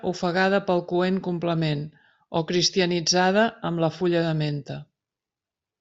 ofegada pel coent complement o cristianitzada amb la fulla de menta.